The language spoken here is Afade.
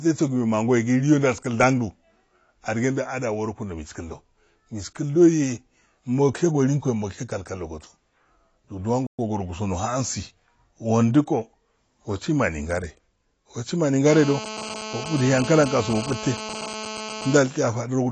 du wemangoyogi liyen yo ndalskindandu adigendo adawokundo meskildo meskildgi boshego liyenkogi boshe kalkallogodo so do duwan go goro guso nohamsi wundoko wasi malingare worimamingare do wofudihe ankalagaso wofuffe ilshe afadirogudo